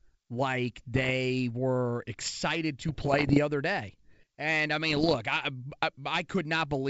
like they were excited to play the other day. And I mean, look, I, I, I could not believe,